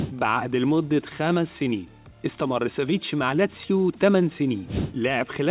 بعقد لمدة خمس سنين استمر سافيتش مع لاتسيو 8 سنين لعب